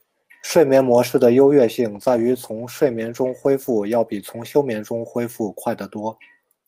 睡眠模式的优越性在于从睡眠中恢复要比从休眠中恢复快得多。